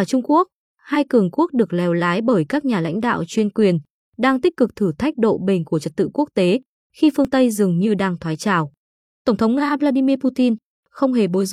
Trung Quốc, hai cường quốc được lèo lái bởi các nhà lãnh đạo chuyên quyền, đang tích cực thử thách độ bền của trật tự quốc tế khi phương Tây dường như đang thoái trào. Tổng thống Nga Vladimir Putin không hề bối